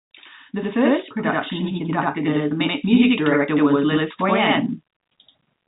The first production he conducted as the Met's music director was "Les Troyens".